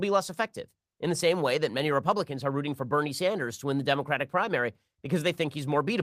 be less effective. In the same way that many Republicans are rooting for Bernie Sanders to win the Democratic primary because they think he's more beatable.